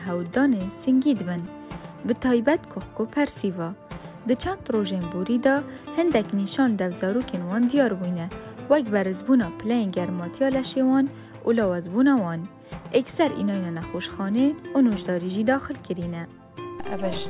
هودان سنگید به تایبت کخکو و پرسی بود. چند روژ بوری دا، هندک نشان در زاروک نوان دیار بودند، وگ بر پلین گرماتیا پلای گرماتی ها اکثر اینهای نخوش خانه و نوش داخل کرده بودند. اولا